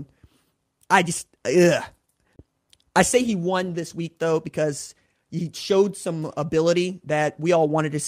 I just, ugh. I say he won this week though because he showed some ability that we all wanted to